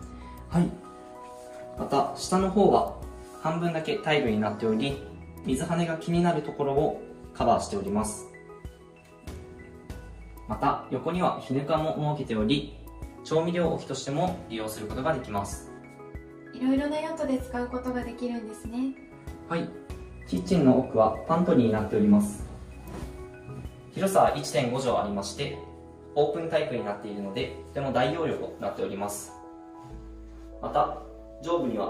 はいまた下の方は半分だけタイルになっており水はねが気になるところをカバーしておりますまた横にはひぬかも設けており調味料置きとしても利用することができますいろいろな用途で使うことができるんですねはいキッチンの奥はパントリーになっております広さは1.5畳ありまして、オープンタイプになっているので、とても大容量となっております。また、上部には